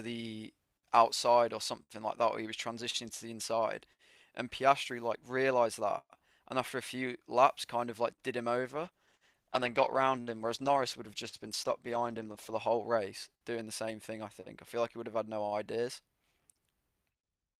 the outside or something like that, or he was transitioning to the inside, and Piastri like realised that, and after a few laps, kind of like did him over and then got round him, whereas Norris would have just been stuck behind him for the whole race doing the same thing. I think I feel like he would have had no ideas.